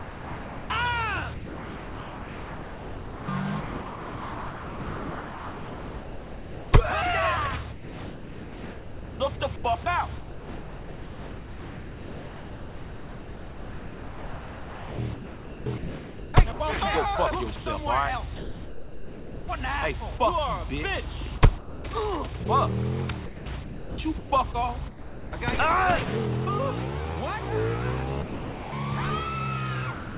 Ah, look the fuck out! Hey, now why don't you go fuck yourself, alright? What an hey, asshole! Hey, fuck you, you bitch! bitch. Fuck! Would you fuck off? I got you. Ah! What?